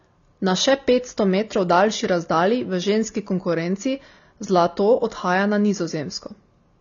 Na še petsto metrov daljši razdalji v ženski konkurenci zlato odhaja na Nizozemsko.